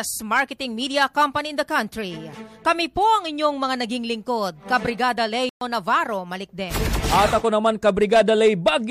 marketing media company in the country. Kami po ang inyong mga naging lingkod, Kabrigada Leo Navarro Malikden. At ako naman, Kabrigada Lay Bagyo.